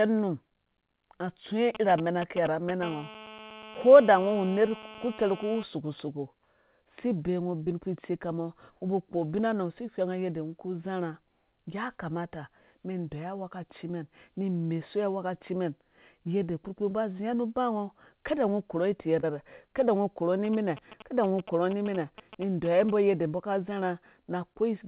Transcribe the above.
fenum nga tsuwe rha amena kiha rha mɛm ngo koda ngo ba kpo ubina kpu tsikan ngɔ ngo ba kpɔ ubin nɔ si whengɔ yadda ngɔ ku zharha ya kamata mɛn me̱n deyiwa awekaci men ni mesuwevawe kaci. mɛn yadda kpurkpii ba zi ngɔ iti yerhe kada ngo korhu ngɔ ni minɛ ni dweyiwe mgɔ yadda mbɔ ka zharha na kpo igu